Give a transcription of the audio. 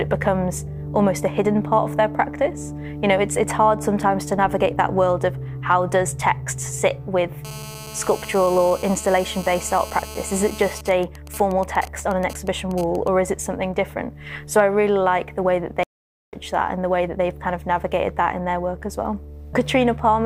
it becomes almost a hidden part of their practice. You know, it's, it's hard sometimes to navigate that world of how does text sit with sculptural or installation based art practice? Is it just a formal text on an exhibition wall or is it something different? So I really like the way that they approach that and the way that they've kind of navigated that in their work as well. Katrina Palmer